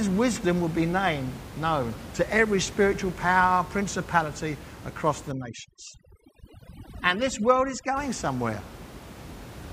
wisdom would be named, known to every spiritual power, principality across the nations. And this world is going somewhere.